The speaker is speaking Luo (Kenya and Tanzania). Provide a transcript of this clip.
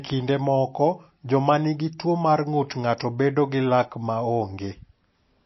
kinde moko, joma nigi tuwo mar ng’ut ng’ato bedo gi lak ma onge.